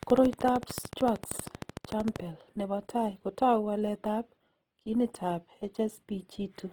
Koroitoab Schwartz Jampel nebo tai kotou waletab ginitab HSPG2.